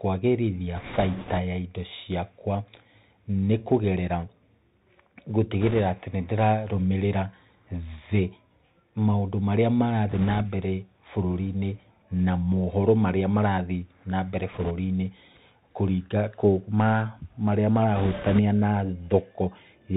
kwagĩrithia baita ya indo ciakwa, nĩ kũgerera gũtigĩrĩra atĩ nĩ ndĩrarũmĩrĩra thĩ, maũdũ marĩa marathiĩ nambere bũrũri-inĩ, na mohoro marĩa marathiĩ nambere bũrũri-inĩ kuuma marĩa marahutania na thoko ya